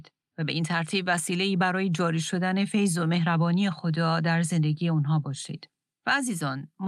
و به این ترتیب وسیله ای برای جاری شدن فیض و مهربانی خدا در زندگی اونها باشید. و عزیزان